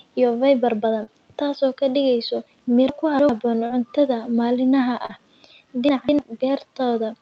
iyo viber badan taas oo ka digysoh miro ku habon cuntada malin laha ah, dinac bartada